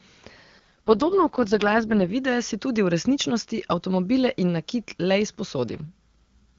Podobno kot za glasbene videe si tudi v resničnosti avtomobile in nakit le izposodim.